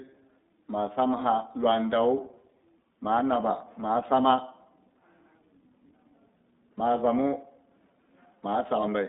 mo samha luwai dawu, ma nabba, ma samma. Ma zammu, ma sakbai